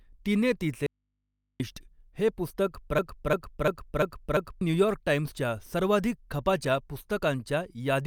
तिने तिचे 'अनफिनिश्ड' हे पुस्तक न्यूयॉर्क टाइम्सच्या सर्वाधिक खपाच्या पुस्तकांच्या यादीत